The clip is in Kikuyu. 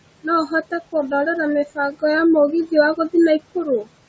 no ũhote kũndorera mĩbango ya Mũgithi wa gũthiĩ naikuru